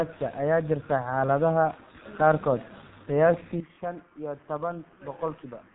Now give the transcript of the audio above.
garaadka ayaa jirta xaaladaha qaarkood (qiyaastii shan iyo tawan boqolkiiba).